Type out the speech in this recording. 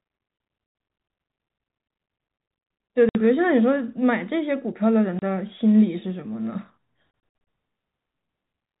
对对对，现在你说买这些股票的人的心理是什么呢？